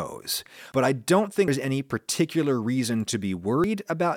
knows. But I don't think there's any particular reason to be worried about